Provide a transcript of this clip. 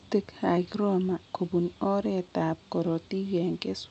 cyctic hygroma kobun oret ab korotik en keswek